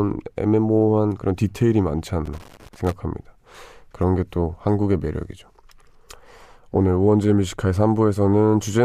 애매모호한 그런 디테일이 많지 않나 생각합니다. 그런 게 또 한국의 매력이죠. 오늘 우원재 뮤지컬 3부에서는 주제는